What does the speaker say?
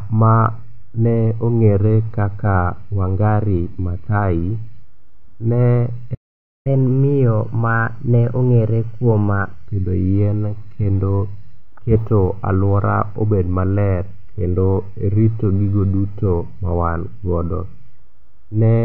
mane ong'ere kaka Wangare Mathai ne en miyo ma ne ong'ere kuom pidho yien kendo keto aluora obed maler kendo rito gigo duto ma wan godo. Ne